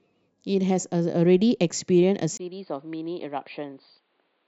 it has already experience a series of mini eruptions